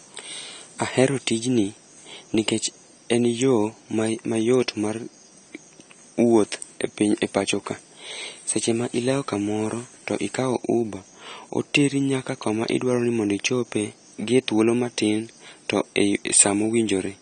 Ahero tijni nikech en yo mayot mar wuoth e pacho ka. Seche ma ilewo kamoro to ikawo uba, oteri nyaka kama idwaro mondo ichope, gi e thuolo matin to e sa mowinjore.